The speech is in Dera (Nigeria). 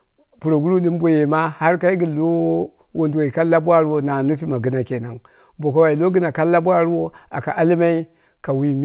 puroguru ɗɨm boye ma har kai gɨn lo wonduwoi kalla bo arwo na nufi ma gɨna, kenan boko woi lo gɨna kalla bo arwo aka almai ka wi